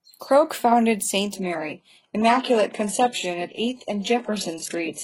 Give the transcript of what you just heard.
Croke founded Saint Mary, Immaculate Conception at Eighth and Jefferson Streets.